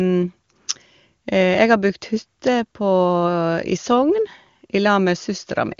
Jeg har bygget hytte på i Sogn i lag med søstera mi.